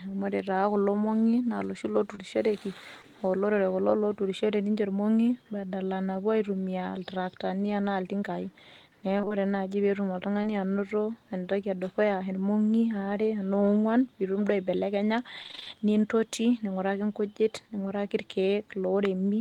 amu ore taaduo kulo mong'i naa loshi looturoshoreki oolorere kulo loshi looturishore ninche irmong'i badala napuo aitumia iltraktani anaa iltingai. Neaku ore naji peetum oltung'ani anoto entoki edukuya irmong'i aare anaa oong'uan piitum duo aibelekenya nintoti, ning'uraki nkujit ning'uraki irkeek looremi,